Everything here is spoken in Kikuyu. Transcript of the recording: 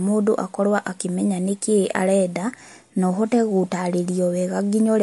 mũndũ akorwo akĩmenya nĩkĩĩ arenda nohote gũtarĩrio wega nginya ũrĩa